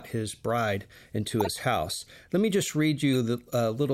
his bride into his house. Let me just read you a uh, little